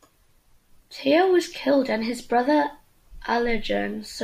Teia was killed and his brother Aligern